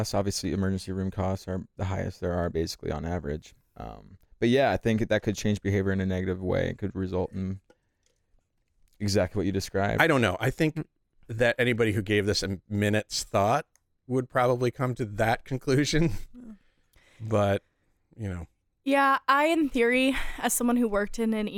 Obviously, emergency room costs are the highest there are basically on average. Um, but yeah, I think that could change behavior in a negative way. It could result in exactly what you described. I don't know. I think that anybody who gave this a minute's thought would probably come to that conclusion. but, you know. Yeah, I, in theory, as someone who worked in an